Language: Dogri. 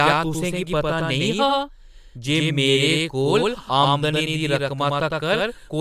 क्या तुसें गी पता नेईं हा जे मेरे कोल आमदनी दी रकमा तक्कर